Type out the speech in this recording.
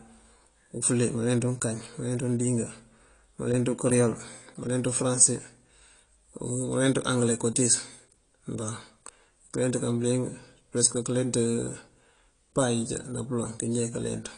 ufule, manleenţ unkañ, manleenţundinga, manleenţ ukëryool, manleenţ ufaranse, manleenţ angle kootíis këleenţ kanmbëliŋ parësëk këleenţ páaj nápëloŋ kinje kaleenţ.